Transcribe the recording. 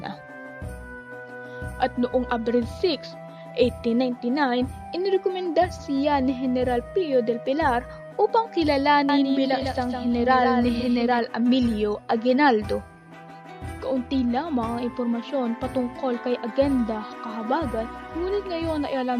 At noong Abril 6, 1899, inirekomenda siya ni General Pio del Pilar upang kilalanin bilang isang general ni General Emilio Aguinaldo kaunti lamang ang impormasyon patungkol kay agenda kahabagan, ngunit ngayon ay alam